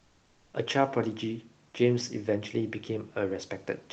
a child prodigy James eventually became a respected